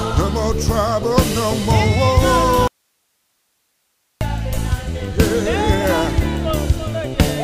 trouble no more. Yeah.